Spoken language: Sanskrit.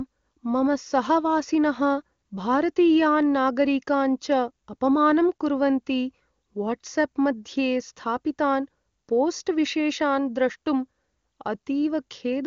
मम सहवासिनः भारतीयान् नागरिकान् च अपमानं कुर्वन्ति वाट्साप् मध्ये स्थापितान् पोस्ट् विशेषान् द्रष्टुम् अतीव खेदः